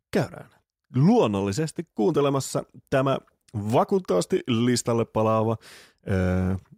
käydään luonnollisesti kuuntelemassa tämä vakuuttavasti listalle palaava ää,